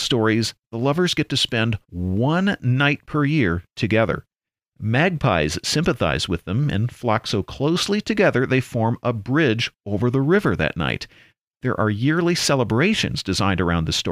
stories, the lovers get to spend one night per year together. Magpies sympathize with them and flock so closely together they form a bridge over the river that night. There are yearly celebrations designed around the story